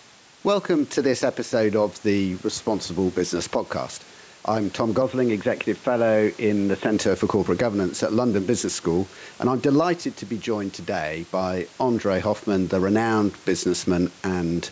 Welcome to this episode of the Responsible Business Podcast. I'm Tom Gosling, Executive Fellow in the Centre for Corporate Governance at London Business School, and I'm delighted to be joined today by Andre Hoffmann, the renowned businessman and